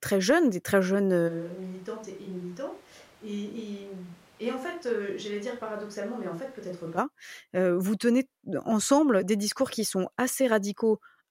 très jeune, des très jeunes militantes et militants. Et, et et en fait, euh, j'allais dire paradoxalement, mais en fait peut-être pas, euh, vous tenez ensemble des discours qui sont assez radicaux